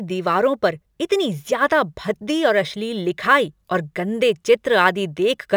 दीवारों पर इतनी ज़्यादा भद्दी और अश्लील लिखाई और गंदे चित्र आदि देख